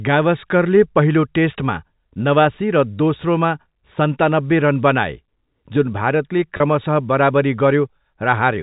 गावस्करले पहिलो टेस्टमा नवासी र दोस्रोमा सन्तानब्बे रन बनाए, जुन भारतले क्रमशः बराबरी गऱ्यो र हाऱ्यो।